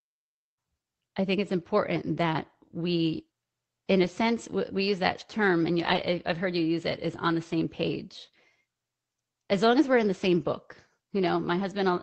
i think it's important that we in a sense we use that term and I, i've heard you use it is on the same page as long as we're in the same book you know my husband a